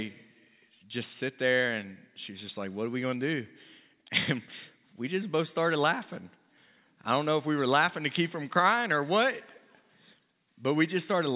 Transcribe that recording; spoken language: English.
just sit there and she was just like, What are we gonna do? And we just both started laughing. I don't know if we were laughing to keep from crying or what, but we just started